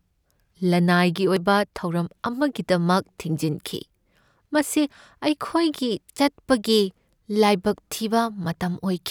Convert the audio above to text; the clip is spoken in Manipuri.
ꯂꯅꯥꯏꯒꯤ ꯑꯣꯏꯕ ꯊꯧꯔꯝ ꯑꯃꯒꯤꯗꯃꯛ ꯊꯤꯡꯖꯤꯟꯈꯤ, ꯃꯁꯤ ꯑꯩꯈꯣꯏꯒꯤ ꯆꯠꯄꯒꯤ ꯂꯥꯏꯕꯛ ꯊꯤꯕ ꯃꯇꯝ ꯑꯣꯏꯈꯤ꯫